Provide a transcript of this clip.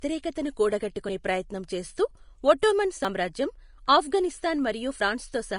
వ్యతిరేకతను కూడగట్టుకునే ప్రయత్నం చేస్తూ, ఒట్టోమన్ సామ్రాజ్యం, ఆఫ్ఘనిస్తాన్ మరియు ఫ్రాన్స్తో